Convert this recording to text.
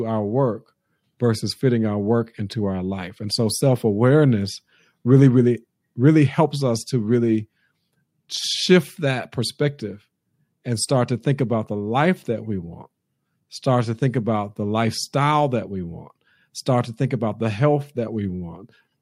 our work versus fitting our work into our life. And so self awareness really, really, really helps us to really shift that perspective and start to think about the life that we want, start to think about the lifestyle that we want, start to think about the health that we want,